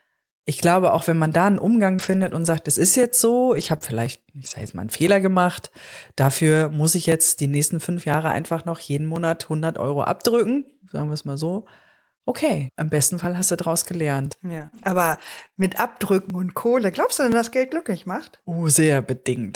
ich glaube, auch wenn man da einen Umgang findet und sagt, es ist jetzt so, ich habe vielleicht, ich sage jetzt mal, einen Fehler gemacht, dafür muss ich jetzt die nächsten fünf Jahre einfach noch jeden Monat 100 Euro abdrücken, sagen wir es mal so, Okay, im besten Fall hast du daraus gelernt. Ja, aber mit Abdrücken und Kohle, glaubst du denn, dass Geld glücklich macht? Oh, sehr bedingt,